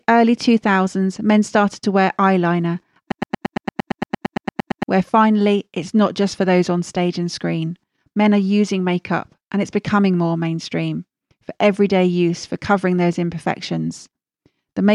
early 2000s, men started to wear eyeliner, and where finally it's not just for those on stage and screen. Men are using makeup, and it's becoming more mainstream for everyday use for covering those imperfections. The